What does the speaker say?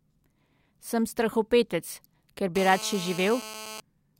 Sem strahopetec, ker bi rad še živel?